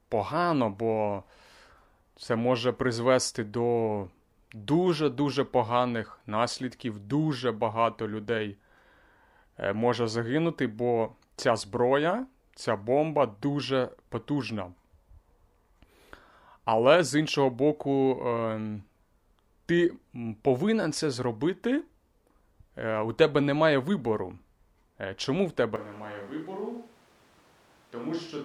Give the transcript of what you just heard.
погано, бо це може призвести до дуже-дуже поганих наслідків, дуже багато людей е, може загинути, бо ця зброя, ця бомба дуже потужна. Але з іншого боку, ем, ти повинен це зробити. Е, у тебе немає вибору. Е, чому в тебе немає вибору? Тому що